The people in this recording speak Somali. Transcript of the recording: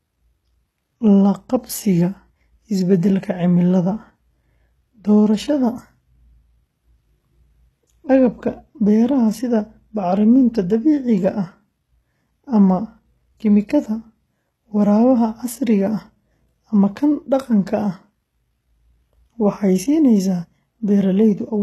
la qabsiga isbeddelka cimilada. Doorashada agabka beeraha sida bacriminta dabiiciga ah ama kiimikada, waraabka casriga ah ama kan dhaqanka, waxay siinaysaa beeraleyda